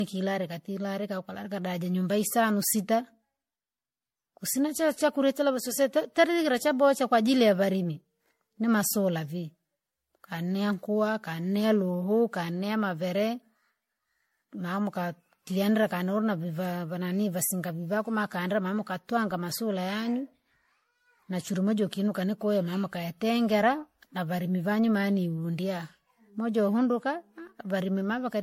nikilalika tilarika ukalika da ja nyumba isano sita, kusina cho chakurya chara vasosite tarikira chaboa cha kwajilia ya valimi, nimaula vii, kani yankuwa kani yaluhu kani ya mavere. mama ukatihandra kana ulinaviva vananii vasinga vivako ma kandra mama ukatwanga masula yanyu, nachuru majo ukiinuka nikwee mama ukayatengera, navalimi vanyumani uhundya, mojo uhunduka valimi mava